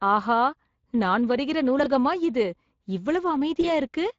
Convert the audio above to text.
ஆஹா! நான் வருகிற நூலகமா இது இவ்வளவு அமைதியா இருக்கு!